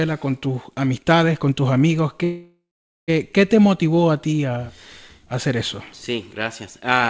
con tus amistades, con tus amigos? ¿Qué, qué te motivó a ti a, hacer eso? Sí, gracias. Ah,